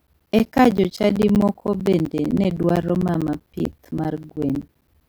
Eka jochadi moko bende ne dwaro mama pith mar gwen.